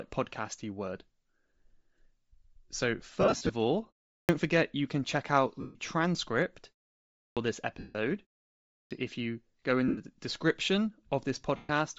podcasty word. So, first of all, don't forget you can check out transcript for this episode. So, if you go in the description of this podcast,